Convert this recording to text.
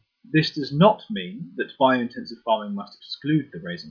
This does not mean that biointensive farming must exclude the raising